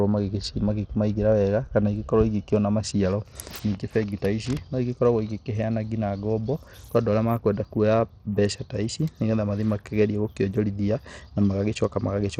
makĩmaigĩra wega kana igĩkorwo igĩkĩona maciaro. Ningĩ bengi ta ici, no igĩkoragwo igĩkĩheana ngina ngombo, kwĩ andũ arĩa me kwenda kuoya mbeca ta ici nĩ getha mathiĩ makĩgerie gũkĩonjorithia na magagĩcoka magagĩcokia